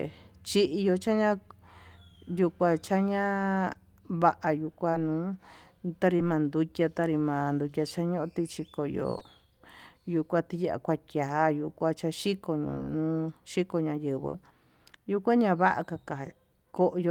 l chiyu chaña yukua chaña vayuu kua nuu tanri manduchia tanri ma'a xañiá yoti chikoyó yuu kua tia kuaxatia nuu yuu kua chiko ño'o chikoñayenguó, yuu kua ña'a va'a kaka koyo